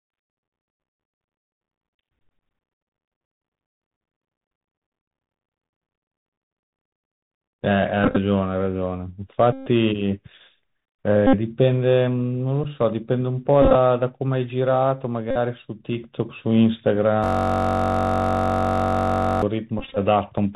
Eh, hai ragione, hai ragione. Infatti, eh, dipende, mm, non lo so, dipende un po' da, da come hai girato, magari su TikTok, su Instagram l'algoritmo si adatta un